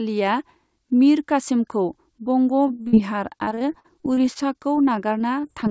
मिर कासिमखौ बंग', बिहार आरो उरिछाखौ नागारना